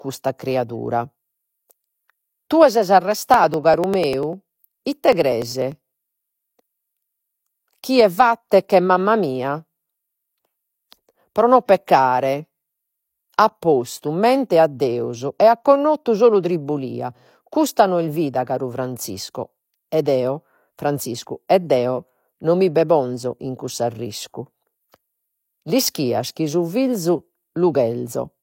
cussa criadura. Tue ses arrestadu, caru meu, ite crees chi che mamma mia. Pro no peccare at postu mente a Deus e at connottu solu tribulia, custa no est vida, caru Franziscu Franziscu ed 'eo no mi ponzo in cussu arriscu. L'ischias chi si su fizu lu cherzo